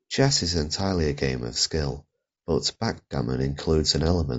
Chess is entirely a game of skill, but backgammon includes an element